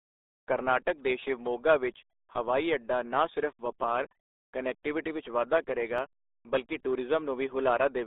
ਕਰਨਾਟਕ ਦੇ ਸ਼ਿਵਮੋੱਗਾ ਵਿੱਚ ਹਵਾਈ ਅੱਡਾ ਨਾ ਸਿਰਫ ਵਪਾਰ, ਕਨੈਟੀਵਿਟੀ ਵਿੱਚ ਵਾਧਾ ਕਰੇਗਾ ਬਲਿਕ ਟੂਰਿਜ਼ਮ ਨੂੰ ਵੀ ਹੁਲਾਰਾ